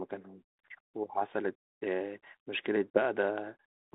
مكانهم وحصلت آه، مشكلة بقى ده